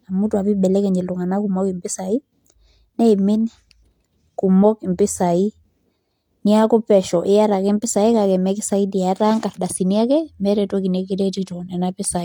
amu itu apa ibelekeny iltunganak kumok mpisai neimin kumok mpisai neeku pesho iata ake mpisai kake mikisaidia etaa nkardasini ake meeta entoki nekiretito nena pisaai.